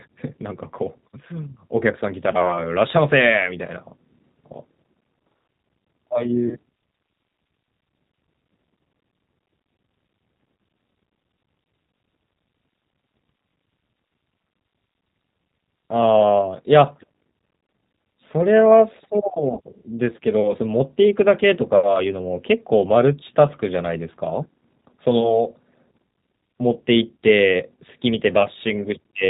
なんかこう、お客さん来たら、いらっしゃいませみたいな。あああいう、ああ、いや、それはそうですけど、その持っていくだけとかいうのも結構マルチタスクじゃないですかその、持って行って、隙見てバッシングし